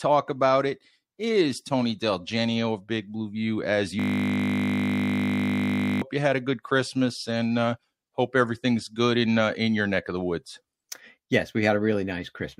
talk about it is Tony Del Genio of Big Blue View, as hope you had a good Christmas and uh, hope everything's good in uh, in your neck of the woods. Yes, we had a really nice Christmas.